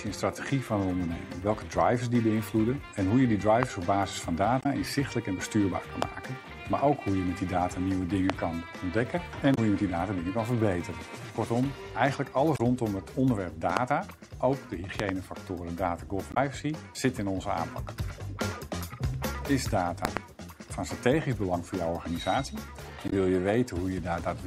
en strategie van een onderneming, welke drivers die beïnvloeden en hoe je die drivers op basis van data inzichtelijk en bestuurbaar kan maken maar ook hoe je met die data nieuwe dingen kan ontdekken en hoe je met die data dingen kan verbeteren. Kortom, eigenlijk alles rondom het onderwerp data, ook de hygiënefactoren data, governance privacy, zit in onze aanpak. Is data van strategisch belang voor jouw organisatie? En wil je weten hoe je daar